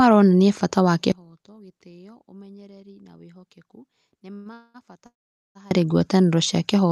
maronania bata wa kĩhooto, gĩtĩo, ũmenyereri, na wĩhokeku, nĩ ma bata harĩ ngwatanĩro cia kĩhooto